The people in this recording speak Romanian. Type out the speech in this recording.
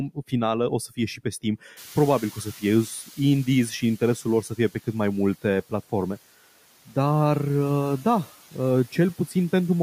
finală o să fie și pe Steam. Probabil că o să fie. Indies și interesul lor să fie pe cât mai multe platforme. Dar uh, da, uh, cel puțin pentru